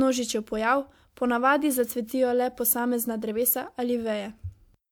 množičen pojav, po navadi zacvetijo le posamezna drevesa ali veje.